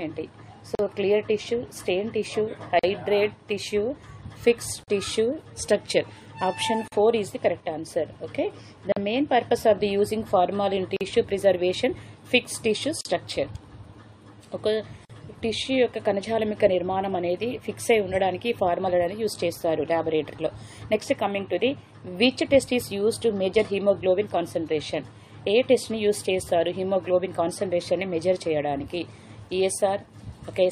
ఏంటి so clear tissue stain tissue hydrate tissue fix tissue structure option four is the correct answer okay the main purpose of the using formalin tissue preservation fix tissue structure ఒక tissue యొక్క కణజాలమిక నిర్మాణం అనేది fix అయి ఉండడానికి formal అనేది use చేస్తారు ల్యాబొరేటరీలో next coming to the which test is use to measure haemoglobin concentration ఏ టెస్ట్ని యూస్ చేస్తారు హిమోగ్లోబిన్ కాన్సన్ట్రేషన్ని మెజర్ చేయడానికి ఈఎస్ఆర్ e okay